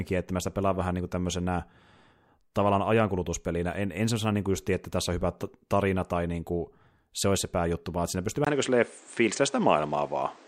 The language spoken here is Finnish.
että mä sitä pelaan vähän niin kuin tämmöisenä tavallaan ajankulutuspelinä. En, en sellaisena niin kuin just tiedä, että tässä on hyvä tarina tai niin kuin se olisi se pääjuttu, vaan että siinä pystyy vähän niin kuin sitä maailmaa vaan,